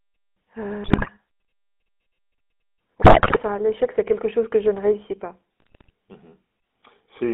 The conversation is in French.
Euh, ouais, c'est ça. L'échec, c'est quelque chose que je ne réussis pas. Mhm. C'est